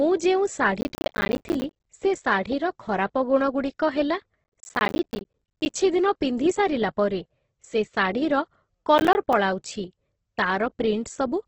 ମୁଁ ଯେଉଁ ଶାଢୀଟି ଆଣିଥିଲି, ସେ ଶାଢୀର ଖରାପ ଗୁଣଗୁଡ଼ିକ ହେଲା ଶାଢ଼ୀର କିଛିଦିନ ପିନ୍ଧି ସାରିଲା ପରେ ସେ ଶାଢ଼ୀ କଲର୍ ପଳାଉଛି, ତା'ର ପ୍ରିଣ୍ଟ ସବୁ